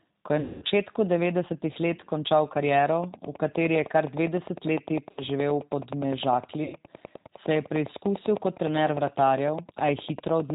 Ko je začetku devetdesetih let končal kariero, v kateri je kar dve desetletji preživel v Podmežakli, se je preizkusil kot trener vratarjev, a je hitro